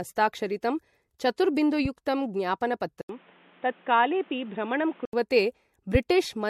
हस्ताक्षरितं चतुर्बिन्दुयुक्तं ज्ञापनपत्रं तत्कालेपि भ्रमणं कुर्वते ब्रिटिश